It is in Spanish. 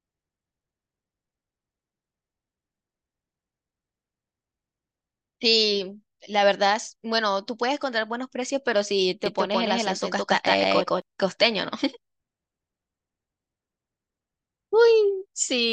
Sí, la verdad, es- bueno, tú puedes encontrar buenos precios, pero si te pones el acento casta- eh, co- costeño, ¿no? Uy, sí.